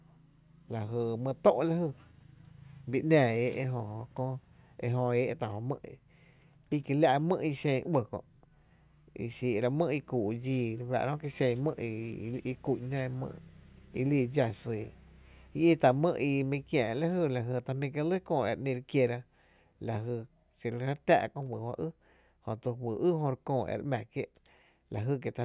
La jy mý t´’ lajy, bii ‘náá éé’ jö kö’, ejö éé’ tá’ jö mý’ i, i kiela’ mý’ ixen uɇ kö’ i xíí’ ráá’ mý’ i kuu’ dx´´i re fáá’ra jö ki xen mý’ i kú’n jná mý’ i lii dxá syy i i tá’ mý’ i mi kiää’ ta jmí’ kié’ lɇ kö e re ï’ re kiera la jy, xí re tⱥⱥ’ kö juý jó ý jö to juyy ý jö re köö re ‘mⱥ kie’, la jy kie’ta